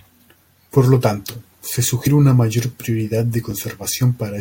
Por lo tanto se sugiere una mayor prioridad de conservación para